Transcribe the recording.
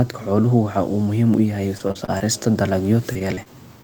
xooluhu waxa uu muhiim u yahay soo saarista dalagyo tayo leh.